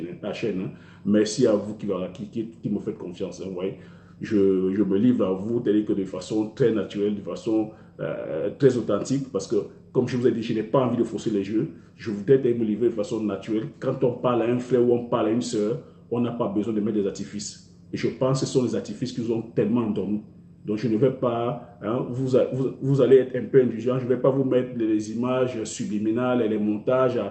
Hein, la chaîne hein. Merci à vous qui, qui, me faites confiance. Vous hein, Je, je, me livre à vous de façon très naturelle, de façon euh, très authentique, parce que comme je vous ai dit, je n'ai pas envie de forcer les jeux. Je voudrais me livrer de façon naturelle. Quand on parle à un frère ou on parle à une sœur, on n'a pas besoin de mettre des artifices. Et je pense que ce sont les artifices qui ont tellement dans nous. Donc, je ne vais pas, hein, vous, vous, allez être un peu indulgent, je ne vais pas vous mettre les images subliminales et les montages,